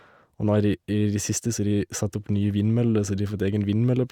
Og nå i de i det siste så har de satt opp nye vindmøller, så de har fått egen vindmølleplass